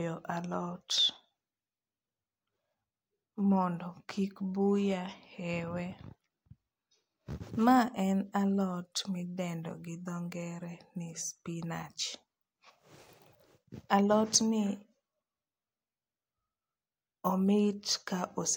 alot mondo kik buya ewe. Ma en alot midendo gi dho ngere ni spinach. Alotni omit ka